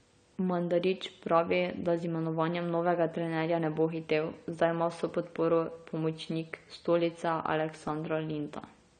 Mandarić pravi, da z imenovanjem novega trenerja ne bo hitel, zdaj ima vso podporo pomočnik Stolice Aleksandar Linta.